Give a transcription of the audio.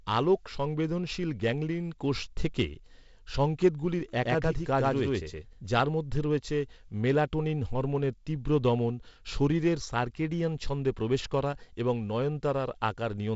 আলোক সংবেদনশীল গ্যাংলিয়ন কোষ থেকে সংকেতগুলির একাধিক কাজ রয়েছে, যার মধ্যে রয়েছে, মেলাটোনিন হরমোনের তীব্র দমন, শরীরের সার্কেডিয়ান ছন্দে প্রবেশ করা এবং নয়নতারার আকার